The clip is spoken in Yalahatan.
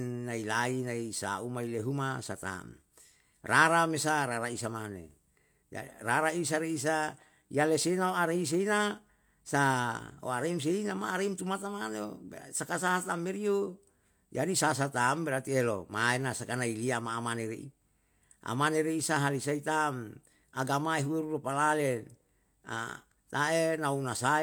nailai naisa umai le huma sa tam, rara mesa raraisa mane, raraisa reisa yale seina arei seina sa warim seina maarim tumata maneo, saka sa tam meri yo. Jadi sasa tam berarti elo, mae na sakana iliya mamane ri, amane reisa hal isai tam, agamae ahueru lopalale, ta'e nauna sa'e